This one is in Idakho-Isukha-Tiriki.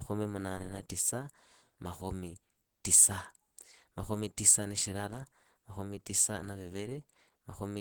makhomi munane na tisa, makhomi tisa. Makhomi tisa na shilala, makhomi tisa na viviri, makhomi